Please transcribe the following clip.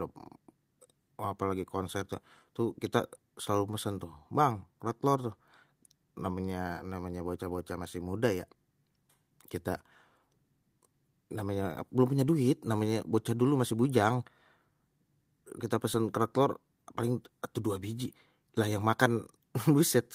apa lagi konser tuh kita selalu mesen tuh, bang kerak telor tuh namanya namanya bocah-bocah masih muda ya, kita namanya belum punya duit namanya bocah dulu masih bujang kita pesen kerak telor paling atu dua biji lah yang makan buset